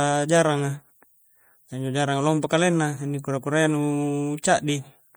jarangaa, injo jaranga lompo kalenna, inni kura-kura iyya nu caddi